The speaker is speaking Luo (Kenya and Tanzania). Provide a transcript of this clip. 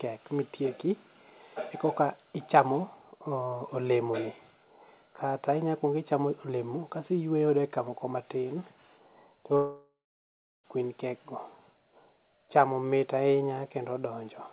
kek mitiek ekoka ichamo imadho olemoni kata inyalo ikuongo ichamo olemo kaeto iyueyo dakika moko matin koki kuin kekgo, chamo mit ahinya kendo donjo.